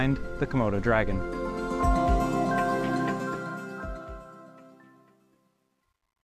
the Komodo dragon.